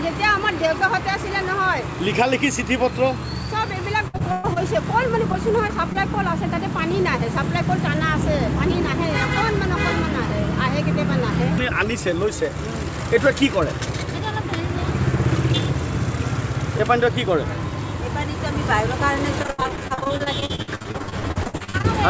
যেতিয়া আমাৰ দেউতাহঁতে আছিলে নহয় লিখালিখি চিঠি পত্ৰ চব এইবিলাক কৰা হৈছে কল মানে কৈছোঁ নহয় চাপ্লাই কল আছে তাতে পানী নাহে চাপ্লাই কল টানা আছে পানী নাহে অকণমান অকণমান আহে আহে কেতিয়াবা নাহে আনিছে লৈছে এইটোৱে কি কৰে এই পানীটোৱে কি কৰে এই পানীটো আমি বাহিৰৰ কাৰণে চলাওঁ খাবও লাগে